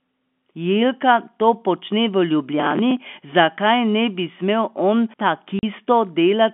Jelka to počne v Ljubljani, zakaj ne bi smel on takisto delati